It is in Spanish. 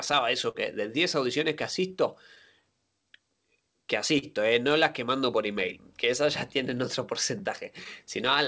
pasaba eso, que de 10 audiciones que asisto, que asisto, eh, no las que mando por email, que esas ya tienen otro porcentaje, sino a